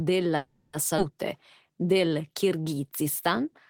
della salute del Kirghizistan